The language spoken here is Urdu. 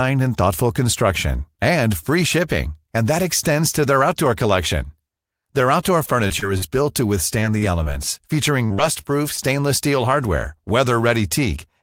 construction collection furniture whether very take